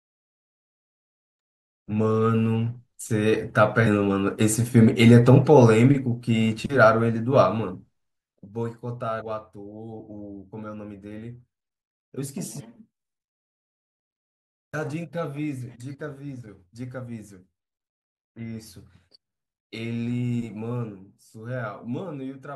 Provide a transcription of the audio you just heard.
Mano, você tá perdendo, mano. Esse filme, ele é tão polêmico que tiraram ele do ar, mano. boicotaram o ator, o, como é o nome dele? Eu esqueci. Ah, Jim Caviezel, Jim Caviezel, Jim Caviezel. Isso. Ele, mano, surreal. Mano, e o